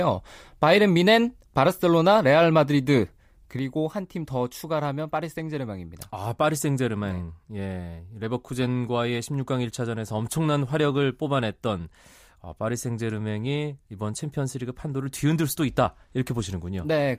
바이른 미넨, 바르셀로나, 레알 마드리드 그리고 한 팀 더 추가를 하면 파리 생제르맹입니다. 아, 파리 생제르맹. 네. 예. 레버쿠젠과의 16강 1차전에서 엄청난 화력을 뽑아냈던 아, 파리 생제르맹이 이번 챔피언스리그 판도를 뒤흔들 수도 있다. 이렇게 보시는군요. 네,